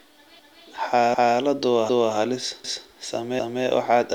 Xaaladdu waa halis, samee waxaad